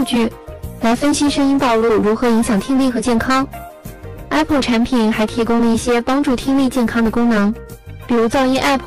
据，来分析声音暴露如何影响听力和健康。Apple 产品还提供了一些帮助听力健康的功能，比如噪音 App